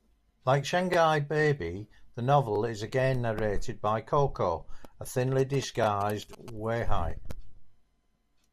Like "Shanghai Baby", the novel is again narrated by Coco, a thinly disguised Weihui.